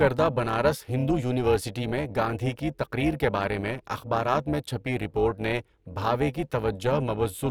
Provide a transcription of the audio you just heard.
کردہ بنارس ہندو یونیورسٹی میں گاندھی کی تقریر کے بارے میں اخبارات میں چھپی رپورٹ نے بھاوے کی توجہ مبذول